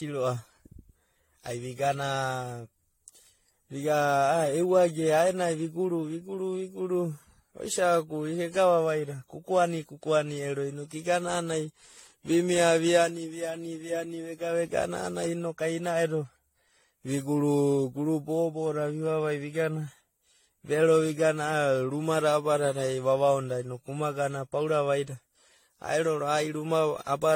roa’va ai vigana, vigana a’a e’u age e aenai viguru, viguru, oisa’aku ega vavai da kuku ani kuku ani ero vevasina noku vigana a’anana ai viuia, viani, viani, viani, vegana a’anana ai inoku ai ina eda igura. guru bo’o bo’o da vivarai vigana viero vigana a’a ruma da abadai uavaono da inoku uma gana paurada vaida aero roa’va ai ruma da